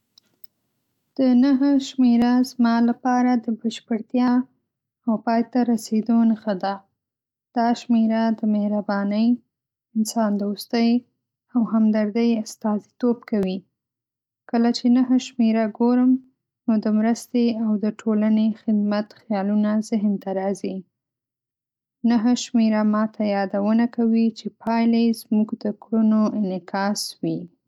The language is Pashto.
د ۹ شمېره زما لپاره د بشپړتیا او پای ته رسېدو نښه ده. دا شمېره د مهربانۍ، انسان دوستۍ، او همدردۍ استازیتوب کوي. کله چې ۹ شمېره ګورم، نو د مرستې او د ټولنې خدمت خیالونه ذهن ته راځي. ۹ شمېره ماته یادونه کوي چې پایلې زموږ د کړنو انعکاس وي.